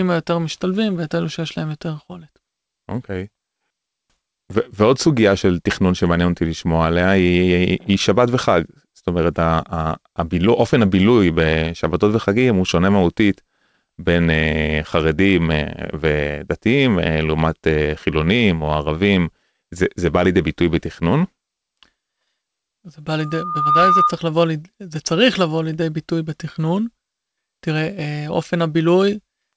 היותר משתלבים ואת אלו שיש להם יותר יכולת. אוקיי. ועוד סוגיה של תכנון שמעניין אותי לשמוע עליה היא, שבת וחג. זאת אומרת, אופן הבילוי בשבתות וחגים הוא שונה מהותית בין אה, חרדים אה, ודתיים אה, לעומת חילונים או ערבים. זה בא לידי ביטוי בתכנון? זה בא לידי, בוודאי זה צריך לבוא, זה צריך לבוא לידי ביטוי בתכנון. תראה, אה, אופן הבילוי,